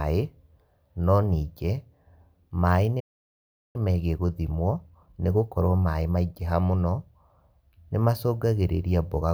maaĩ, no ningĩ maaĩ nĩmegiĩ gũthimwo, nĩgũkorwo maaĩ maingĩha mũno nĩmacũngagĩrĩria mboga